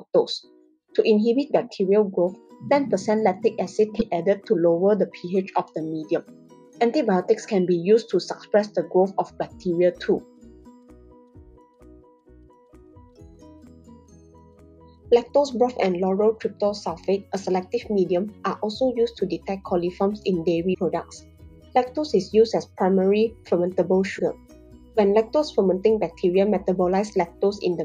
maltose. To inhibit bacterial growth, 10% lactic acid be added to lower the pH of the medium. Antibiotics can be used to suppress the growth of bacteria too. Lactose broth and lauryl tryptosulfate, a selective medium, are also used to detect coliforms in dairy products. Lactose is used as primary fermentable sugar. When lactose fermenting bacteria metabolize lactose in the